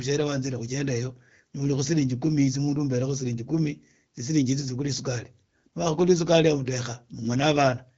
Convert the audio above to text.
mushiere wanzire khujenda eyo nyole khu tsiringi kumi. mundu umberha tsiringi kumi. tsiringi itsi tsia okhule eskari. rwa akhula esukari na adekha omwa na abana,